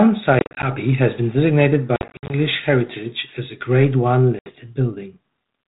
Downside Abbey has been designated by English Heritage as a grade one listed building.